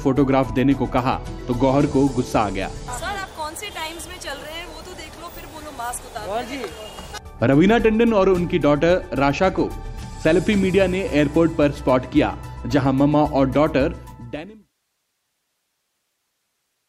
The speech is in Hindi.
फोटोग्राफ देने को कहा तो गौहर को गुस्सा आ गया सर आप कौन से टाइम्स में चल रहे हैं वो तो देख लो फिर बोलो मास्क उतार जी रवीना टंडन और उनकी डॉटर राशा को सेल्फी मीडिया ने एयरपोर्ट पर स्पॉट किया जहां ममा और डॉटर डेनिम जैकेट के साथ बिल्कुल गॉर्जियस लग रही